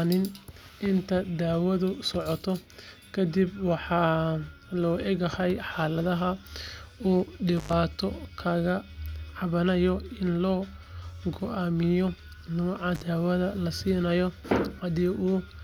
inta daawadu socoto kadib waxaa loo eegaa xaaladda uu dhibaato kaga cabanayo si loo go’aamiyo nooca daawada la siinayo haddii